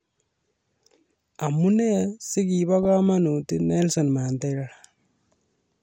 Amunee si kibo kamanut Nelson Mandela ?